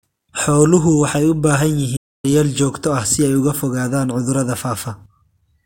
Xooluhu waxay u baahan yihiin daryeel joogto ah si ay uga fogaadaan cudurrada faafa.